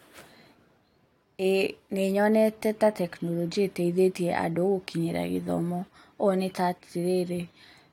Ĩ nĩnyonete ta tekinoronjia ĩteithĩtie andũ, gũkinyĩra gĩthomo. Ũũ nĩ ta atĩrĩrĩ,